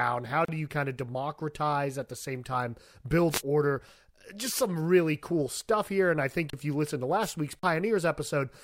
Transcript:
down? How do you kind of democratize at the same time, build order? just some really cool stuff here. And I think if you listen to last week's Pioneers episode,